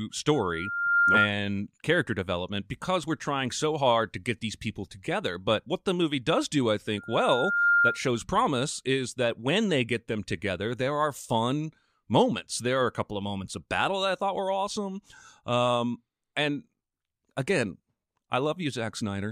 story. Nope. and character development because we're trying so hard to get these people together. But what the movie does do, I think, well, that shows promise is that when they get them together, there are fun moments. There are a couple of moments of battle that I thought were awesome. Um, and again, I love you, Zack Snyder.